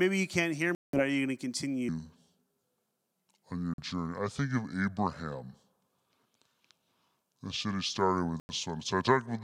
maybe you can't hear are you going to continue on your journey? I think of Abraham. This should have started with this one. So I talked with